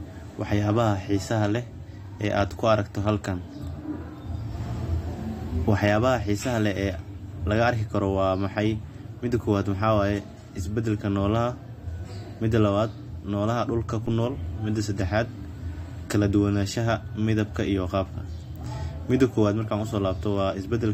wax yaabaha xiisaha leh oo aad ku aragto meeshan mida kowad is badalka nolaha mida labaad dulka uu kunool yahay mida cad iyo mid